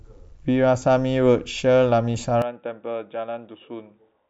Veerasamy Road sheer Lakshminarayanan Temple Jalan Dusun